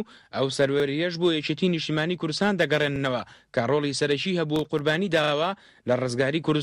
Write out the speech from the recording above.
ئەو سەروەریەش بۆ یەکێتی نیشتیمانی کوردستان دەگەڕێنەوە کە ڕۆڵی سەرەکی هەبوو قوربانی داوا لە ڕزگاری